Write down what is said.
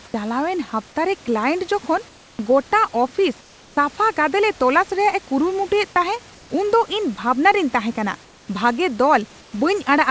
ᱪᱟᱞᱟᱣᱮᱱ ᱦᱟᱯᱛᱟᱨᱮ ᱠᱞᱟᱭᱮᱱᱴ ᱡᱚᱠᱷᱚᱱ ᱜᱚᱴᱟ ᱟᱯᱷᱤᱥ ᱥᱟᱯᱷᱟ ᱜᱟᱫᱮᱞᱮ ᱛᱚᱞᱟᱥ ᱨᱮᱭᱟᱜ ᱮ ᱠᱩᱨᱩᱢᱩᱭᱮᱫ ᱛᱟᱦᱮᱸ ᱩᱱ ᱫᱚ ᱤᱧ ᱵᱷᱟᱵᱱᱟ ᱨᱤᱧ ᱛᱟᱦᱮᱸ ᱠᱟᱱᱟ᱾ ᱵᱷᱟᱹᱜᱮ ᱫᱚᱞ ᱵᱟᱹᱧ ᱟᱲᱟᱜ